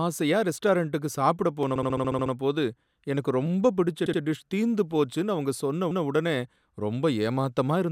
ஆசையா ரெஸ்டாரண்டுக்கு சாப்புட போனபோது எனக்கு ரொம்ப பிடிச்ச டிஷ் தீந்துபோச்சுனு அவங்க சொன்ன ஒடனே ரொம்ப ஏமாத்தமா